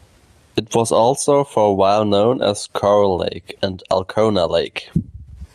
It was also for a while known as "Coral Lake" and "Alcona Lake".